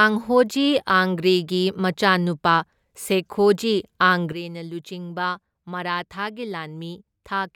ꯀꯥꯟꯍꯣꯖꯤ ꯑꯥꯡꯒ꯭ꯔꯦꯒꯤ ꯃꯆꯥꯅꯨꯄꯥ ꯁꯦꯈꯣꯖꯤ ꯑꯥꯡꯒ꯭ꯔꯦꯅ ꯂꯨꯆꯤꯡꯕ ꯃꯔꯥꯊꯥꯒꯤ ꯂꯥꯟꯃꯤ ꯊꯥꯈꯤ꯫